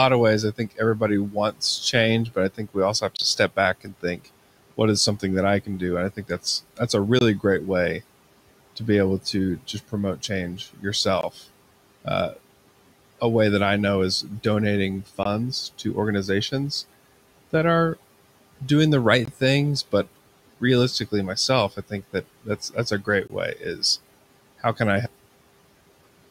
lot of ways, I think everybody wants change, but I think we also have to step back and think what is something that I can do, and I think that's that's a really great way to be able to just promote change yourself. Uh, a way that I know is donating funds to organizations that are doing the right things, but realistically myself, I think that that's that's a great way is how can I diversify